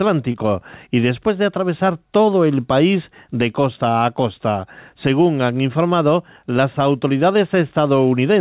Atlántico y después de atravesar todo el país de costa a costa. Según han informado las autoridades estadounidenses,